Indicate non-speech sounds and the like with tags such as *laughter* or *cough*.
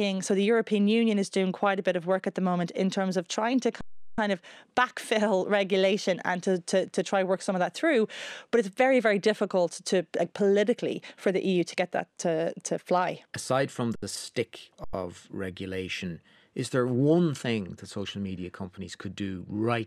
So the European Union is doing quite a bit of work at the moment in terms of trying to kind of backfill *laughs* regulation and to to, to try work some of that that through. But it's very, very difficult to like, politically for the EU to get that to, to fly. Aside from the stick of regulation, is there one thing that social media companies could do right